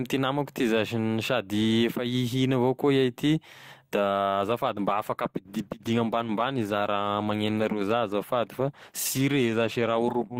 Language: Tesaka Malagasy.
amty namako ty zash sady efa ihigna avao koa iahy ty, da azafady mba afaky ampidimpidigny ambanimbany iza raha magnenognareo za azafady fa sy re zash e raha horohognignay